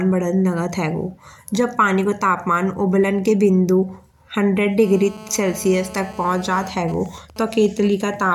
बढ़न लगत हेगो। जब पानी को तापमान उबलन के बिंदु सौ डिग्री सेल्सियस तक पहुँच जात हेगो तो केतली का